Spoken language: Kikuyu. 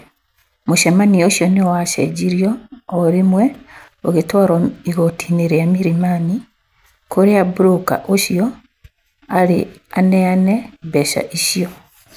mũcemanio ũcio ni wa cenjirwo o rĩmwe ugitwarwo igotiini rĩa Milimani, kũria broka ũciio ari aneane mbeca icio.